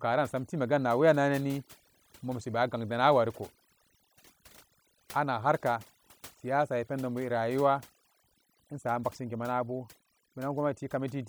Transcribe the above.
kaaran insam ti me ganna weyannanni, in momshi ba'a gang dana a wariko anak harka siyasa ɛ pendon bu ɛ rayuwa in sa in baksige mana bu donan ɛ kami ti